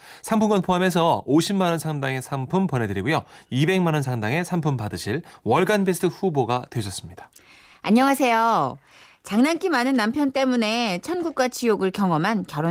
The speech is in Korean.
상품권 포함해서 50만 원 상당의 상품 보내드리고요. 200만 원 상당의 상품 받으실 월간 베스트 후보가 되셨습니다. 안녕하세요. 장난기 많은 남편 때문에 천국과 지옥을 경험한 결혼